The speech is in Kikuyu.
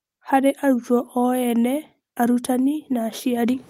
Harĩ arutwo o ene, arutani na aciari.